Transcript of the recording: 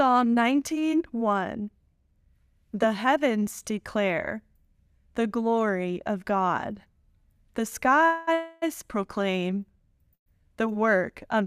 Psalm 19:1 The heavens declare the glory of God. The skies proclaim the work of